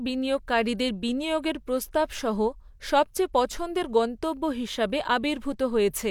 বিনিয়োগকারীদের বিনিয়োগের প্রস্তাব সহ সবচেয়ে পছন্দের গন্তব্য হিসাবে আবির্ভূত হয়েছে।